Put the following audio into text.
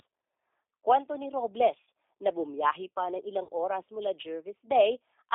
Kwento ni Robles na bumiyahi pa ng ilang oras mula Jervis Bay